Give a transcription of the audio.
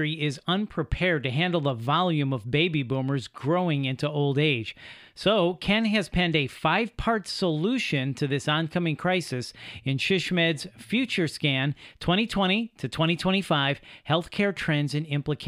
is unprepared to handle the volume of baby boomers growing into old age. So, Ken has penned a five part solution to this oncoming crisis in SHSMD's Future Scan 2020 to 2025 Healthcare Trends and Implications